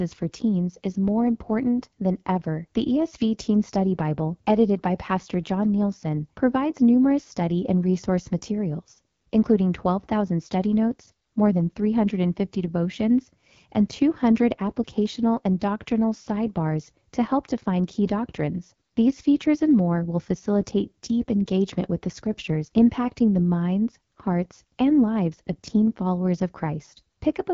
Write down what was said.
for teens is more important than ever. The ESV Teen Study Bible, edited by Pastor Jon Nielson, provides numerous study and resource materials, including 12,000 study notes more than 350 devotions, and 200 applicational and doctrinal sidebars to help define key doctrines. These features and more will facilitate deep engagement with the scriptures, impacting the minds, hearts, and lives of teen followers of Christ. Pick up a